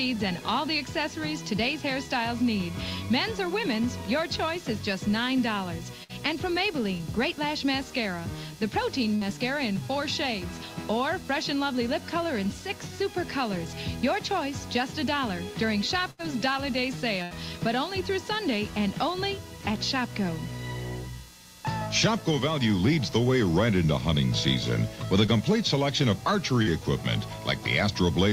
speeds, and all the accessories today's hairstyles need. Men's or women's, your choice is just $9. And from Maybelline, Great Lash Mascara, the Protein Mascara in four shades, or Fresh and Lovely Lip Color in six super colors. Your choice, just a dollar, during Shopko's Dollar Day sale, but only through Sunday and only at Shopko. Shopko Value leads the way right into hunting season with a complete selection of archery equipment like the Astro Blazer